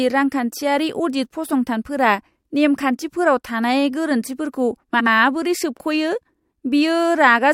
रांखान्थियारि अ'डिट फसंथानफोरा नेम खान्थिफोराव थानाय गोरोन्थिफोरखौ माबोरै सोबख'यो, बेयो रागा